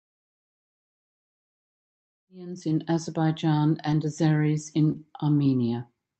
Soon, violence broke out against Armenians in Azerbaijan and Azeris in Armenia.